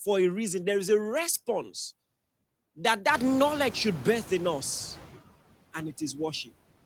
for a reason. There is a response that that knowledge should birth in us, and it is worship.